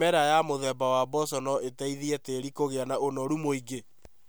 Mĩmera ya muthemba wa mboco no ĩteithie tĩĩri kũgĩa na ũnoru mũingĩ.